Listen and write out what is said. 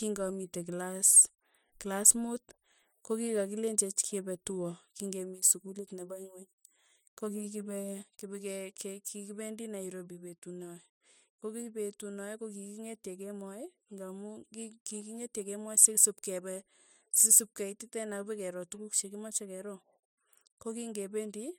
king'amitei klas klas muut, kokikakilenchech kepe tua king'epi sukulit nepo ing'weny, kokikipe kipeke ke kikipendi nairobi petu nae, kokipetu nae kokiking'etye kemoi ng'amu ki- ki king'etye kemoi sisipkepe sisipkeititen apikepero tukuk chekimache kero, koking'ependi,